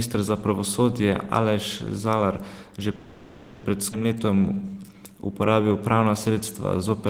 minister za pravosodje Aleš Zalar že pred enim letom uporabil pravna sredstva zoper